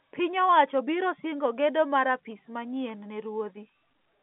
Piny owacho biro singo gedo mar apis manyien ne ruodhi